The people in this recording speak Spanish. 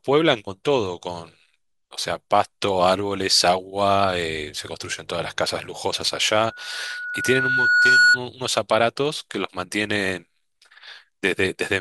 pueblan con todo, o sea, pasto, árboles, agua, eh, se construyen todas las casas lujosas allá y tienen, un mo- tienen un- unos aparatos que los mantienen desde, desde